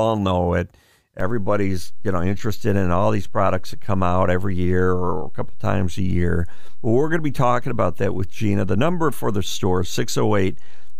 all know it. Everybody's, you know, interested in all these products that come out every year or a couple times a year. But we're going to be talking about that with Gina. The number for the store, 608-